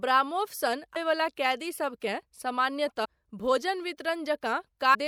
Abramoff सन आबय बला कैदीसबकेँ सामान्यतः भोजन वितरण जकाँ काज